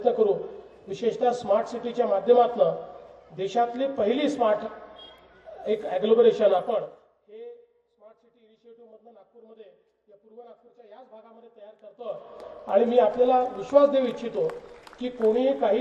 करू विशेषतः स्मार्ट सिटीच्या माध्यमातून देशातली पहिली स्मार्ट एक ॲग्लोबरेशन आपण हे स्मार्ट सिटी इनिशिएटिव्हमधनं नागपूरमध्ये या पूर्व नागपूरच्या याच भागामध्ये तयार करतो आणि मी आपल्याला विश्वास देऊ इच्छितो की कोणीही काही